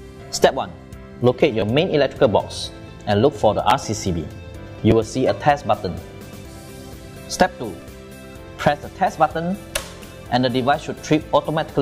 Step 1. Locate your main electrical box and look for the RCCB. You will see a test button. Step 2. Press the test button and the device should trip automatically